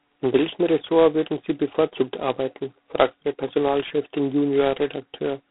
"In welchem Ressort würden Sie bevorzugt arbeiten?", fragte der Personalchef den Junior-Redakteur.